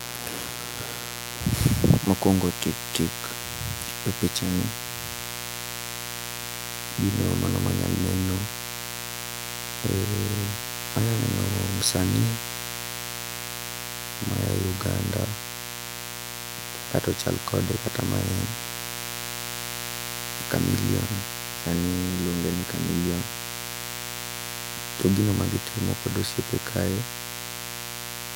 Mokwongo tik tik e picha ni gino mano manya neno e anya neno msanii maya Uganda. Akia katochal kode kata ma e en, Chameleon, sani iluonge ni Chameleon. To gino ma gitimo kod osiepe kae,